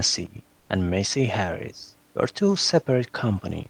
and Massey-Harris were two separate companies,